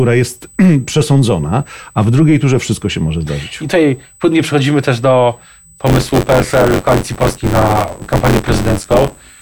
tura jest przesądzona a w drugiej turze wszystko się może zdarzyć. I tutaj płynnie przechodzimy też do pomysłu PSL Koalicji Polskiej na kampanię prezydencką.